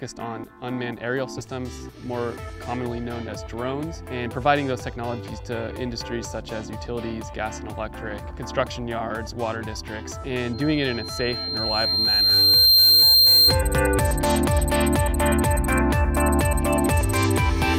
on unmanned aerial systems, more commonly known as drones, and providing those technologies to industries such as utilities, gas and electric, construction yards, water districts, and doing it in a safe and reliable manner.